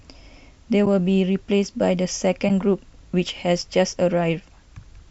they will be replaced by the second group which has just arrived